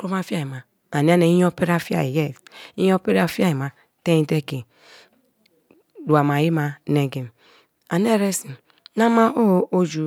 kroma fiai ma ania nia inyo prica fuai inyo pria fuai mo tein te ke dua ma-ai ma nengim ani eresi nama oju